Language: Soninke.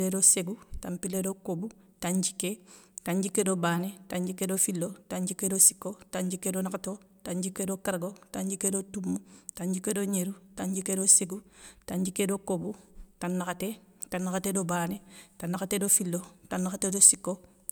do ségou, tampilé do kobou, tandjiké. Tandjiké do bané, tandjiké do filo, tandjiké do siko, tandjiké do nakhto, tandjiké do kargo, tandjiké do toumou. tandjiké do gnérou, tandjiké do ségou. tandjiké do kobou, tanakhté. Tanakhté do bané, tanakhté do filo, tanakhté do siko,